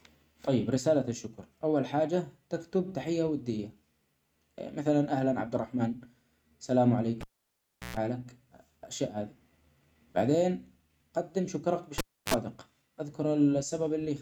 طيب رسالة الشكر أول حاجة تكتب تحية ودية مثلا أهلا عبد الرحمن ، سلام عليكم حالك، أشياء هادي. بعدين قدم شكرك بشكل صادق ،أذكر السبب اللي